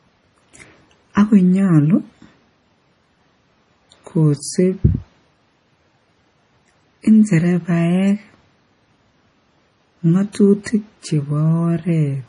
ak konyolu kosib nderebaek ngotutik chebo oreet